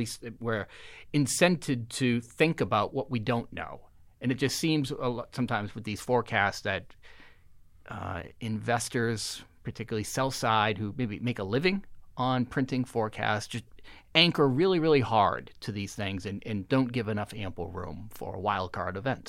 least eh, we're incented to think about what we don't know and it just seems lot, sometimes with these forecasts that uh, investors, particularly sell side, who maybe make a living on printing forecasts, just anchor really, really hard to these things and, and don't give enough ample room for wildcard events,